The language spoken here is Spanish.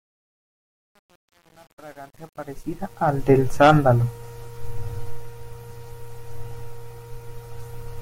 La crema tiene una fragancia parecida al del sándalo.